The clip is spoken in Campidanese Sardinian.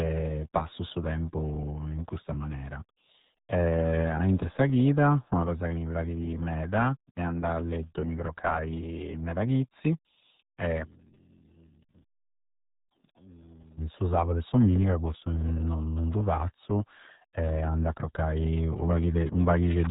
passu su tempu in custa manera. A intra e sa chida ua cosa ca mi prascidi meda è andai a lettu e mi croccai meda chizzi. In su sabudu e s'omminga custu non du fazzu e andu a croccai u paghide, u paghisceddu